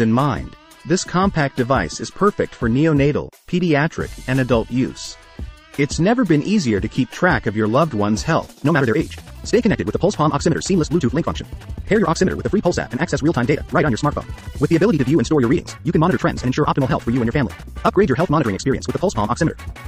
in mind, this compact device is perfect for neonatal, pediatric, and adult use. It's never been easier to keep track of your loved one's health, no matter their age. Stay connected with the Pulse Palm Oximeter's seamless Bluetooth link function. Pair your oximeter with the free Pulse app and access real-time data, right on your smartphone. With the ability to view and store your readings, you can monitor trends and ensure optimal health for you and your family. Upgrade your health monitoring experience with the Pulse Palm oximeter.